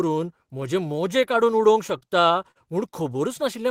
करून म्हजे मोजे काडून उडोवंक शकता म्हूण खबरूच नाशिल्लें